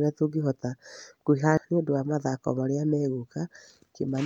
ũria tũngĩhota kwĩharĩria nĩũndũ wa mathako marĩa megũka." Kimani